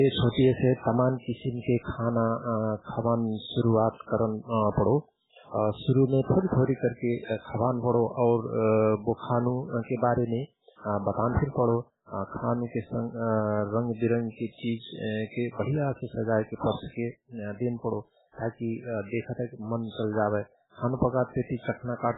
छोटिययसे तमान किसिमके खाना खबान सुरुवात करन पणो । सुरुमे थोरी थोरी करके खबान पणो । और वो खानु के बारेमे बतान पडो, खानु के संग रंगविरंगके चिझके बढियासे सजायके पर्सके देन पणो । ताकि देखयतक मन चल्जाय । खानु पकात पेती चखना